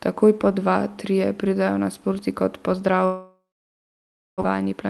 Takoj po dva, trije pridejo nasproti kot v pozdrav, vajeni